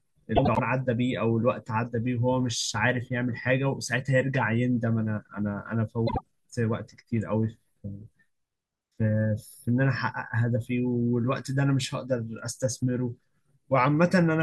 العمر عدى بيه أو الوقت عدى بيه وهو مش عارف يعمل حاجة وساعتها يرجع يندم أنا أنا أنا فوت وقت كتير أوي في في في إن أنا أحقق هدفي والوقت ده أنا مش هقدر أستثمره وعامة أنا